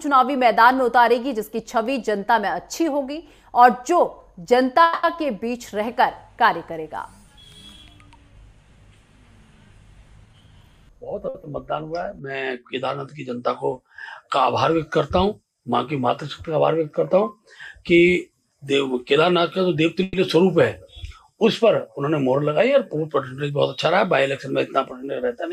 चुनावी मैदान में उतारेगी जिसकी छवि जनता में अच्छी होगी और जो जनता के बीच रहकर कार्य करेगा बहुत अच्छा मतदान हुआ है मैं केदारनाथ की जनता को का आभार व्यक्त करता हूँ माँ की मातृशक्ति का आभार व्यक्त करता हूँ कि देव केदारनाथ का जो देवतुल्य स्वरूप है उस पर उन्होंने मोहर लगाई और पूर्व परसेंटेज बहुत अच्छा रहा है बाई इलेक्शन में इतना परसेंटेज रहता